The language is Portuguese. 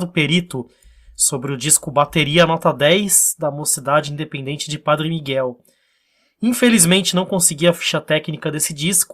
Perito sobre o disco Bateria Nota 10 da Mocidade Independente de Padre Miguel. Infelizmente não consegui a ficha técnica desse disco,